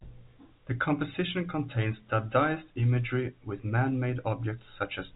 The composition contains Dadaist imagery with man-made objects such as a